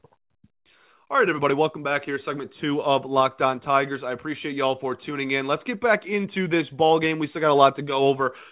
All right, everybody, welcome back here. Segment two of Locked On Tigers. I appreciate y'all for tuning in. Let's get back into this ball game. We still got a lot to go over